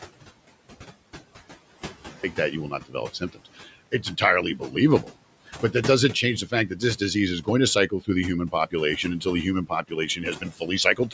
take that, you will not develop symptoms. It's entirely believable but that doesn't change the fact that this disease is going to cycle through the human population until the human population has been fully cycled